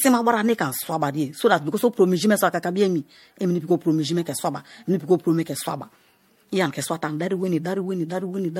kesima bra ane i ke ani swabariye because opuro minji me so akaka biō emi i meni ōpurō minji me ke swaba meni piki ōpurō me ke swaba i̠ ani ke swate ani dari wenii, dari wenii dari